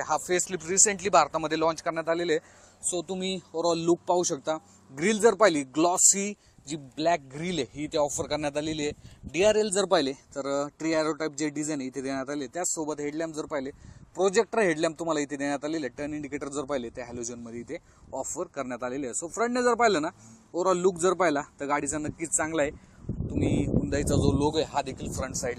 आहे हा फेसलिप रिसेंटली भारतामध्ये लॉन्च करण्यात आलेले आहे सो तुम्ही ओवरऑल लुक पाहू शकता ग्रिल जर पाहिली ग्लॉसी जी ब्लॅक ग्रिल आहे ही इथे ऑफर करण्यात आलेली आहे डी आर एल जर पाहिले तर ट्री ॲरो टाईप जे डिझाईन आहे इथे देण्यात आले त्याचसोबत हेडलॅम्प जर पाहिले प्रोजेक्टर हेडलॅम्प तुम्हाला इथे देण्यात आलेले टर्न इंडिकेटर जर पाहिले ते हॅलोजनमध्ये इथे ऑफर करण्यात आलेले आहे सो फ्रंटने जर पाहिलं ना ओवरऑल लुक जर पाहिला तर गाडीचा नक्कीच चांगला आहे तुम्ही हुंदाईचा जो लोग आहे हा देखील फ्रंट साईडला